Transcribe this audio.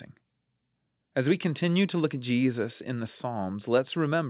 As we continue to look at Jesus in the Psalms, let's remember